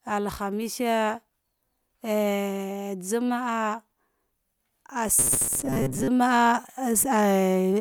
alhamise, jama'ah, jama asque